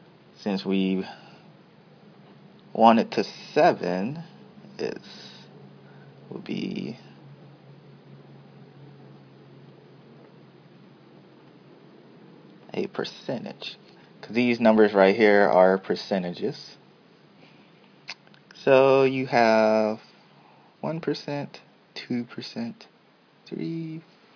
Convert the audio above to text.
since we want it to 7 is will be a percentage because these numbers right here are percentages. So you have 1%, 2%, 3,